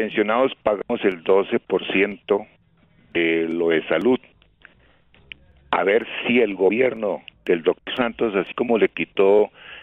pensionados pagamos el 12% de lo de salud. A ver si el gobierno del doctor Santos, así como le quitó